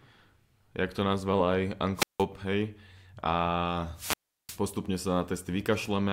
jak to nazval aj Uncle Bob, hej, a postupne sa na testy vykašleme